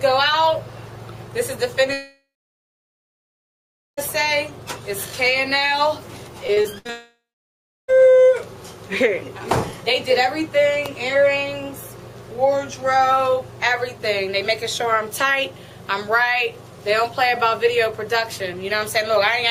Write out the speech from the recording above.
go out. This is the finished say is K&L is the they did everything, earrings, wardrobe, everything. They making sure I'm tight, I'm right. They don't play about video production. You know what I'm saying? Look, I ain't